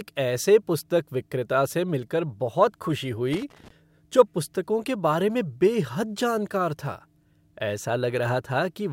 एक ऐसे पुस्तक विक्रेता से मिल कर बहुत खुशी हुई जो पुस्तकों के बारे में बेहद जानकार था। ऐसा लग रहा था कि